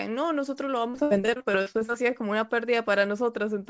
no, nosotros lo vamos a vender, pero después hacía como una pérdida para nosotras.